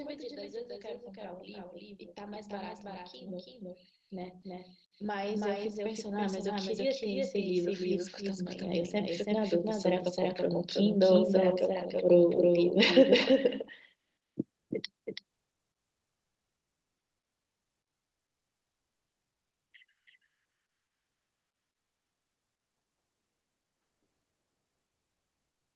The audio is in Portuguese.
muito dividida. Às vezes eu quero comprar um livro e tá mais barato no Kindle né? Mas eu fico pensando, ah, mas eu queria ter esse livro físico também. Aí eu sempre fico na dúvida, será que eu compro no Kindle ou será que eu compro o livro?